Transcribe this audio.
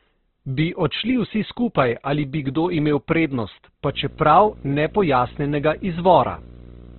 Bi odšli vsi skupaj ali bi kdo imel prednost, pa čeprav nepojasnjenega izvora?